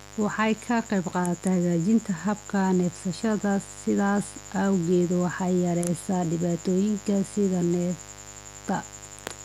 Waxay ka qaybqaadataa hagaajinta habka neefsashada, sidaas awgeed waxay yareysaa dhibaatooyinka sida neefta.